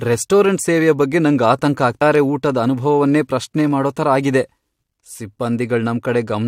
Restaurant ಸೇವೆಯ ಬಗ್ಗೆ ನಂಗ್ ಆತಂಕ ಆಗ್ತಿದೆ, ಒಟ್ಟಾರೆ ಊಟದ್ ಅನುಭವವನ್ನೇ ಪ್ರಶ್ನೆ ಮಾಡೋ ತರ ಆಗಿದೆ. ಸಿಬ್ಬಂದಿಗಳ್ ನಮ್ ಕಡೆ